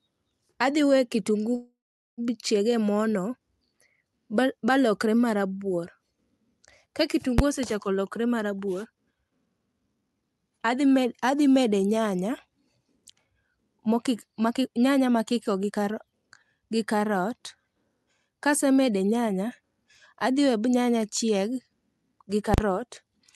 we kitunguu bi chieg e mono ba lokre marabuor, ka kitunguu osechako lokre marabuor, adhi mede nyanya makiko gi karot, kasemede nyanya, adhi we bi nyanya chieg gi karot.